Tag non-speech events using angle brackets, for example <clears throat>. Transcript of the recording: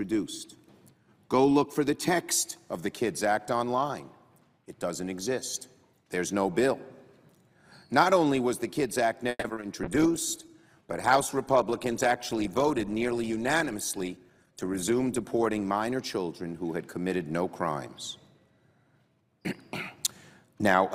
introduced. Go look for the text of the Kids Act online. It doesn't exist. There's no bill. Not only was the KIDS Act never introduced, but House Republicans actually voted nearly unanimously to resume deporting minor children who had committed no crimes. <clears throat> now,